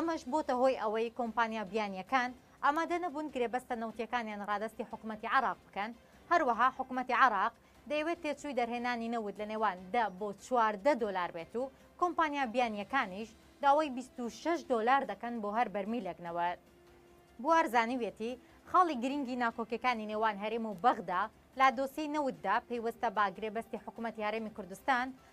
ئەمەش بۆتە هۆی ئەوەی کۆمپانیا بیانیەکان ئامادە نەبوون گرێبەستە نەوتیەکانیان ڕادستی حکوومەتتی عراق بکەن هەروەها حکوومەتتی عراق دەیەوێت تێچووی دەرهێنانی نەود لە نێوان دە بۆ چواردە دۆلار بێت و کۆمپانیا بیانیەکانیش داوای 26 دلار دەکەن بۆ هەر بەرمیلێکنەوە بوارزانیوێتی خاڵی گرنگی ناکۆکەکانی نێوان هەرێم و بەغدا لا دۆسی نەوتدا پێیوەستە باگرێبەستی حکوومەتی هەرێمی کوردستان